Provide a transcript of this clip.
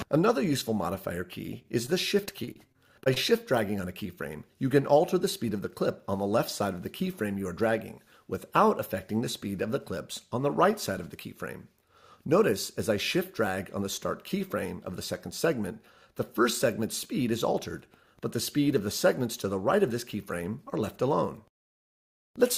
Another useful modifier key is the Shift key. By shift dragging on a keyframe, you can alter the speed of the clip on the left side of the keyframe you are dragging, without affecting the speed of the clips on the right side of the keyframe. Notice as I shift drag on the start keyframe of the second segment, the first segment's speed is altered, but the speed of the segments to the right of this keyframe are left alone. Let's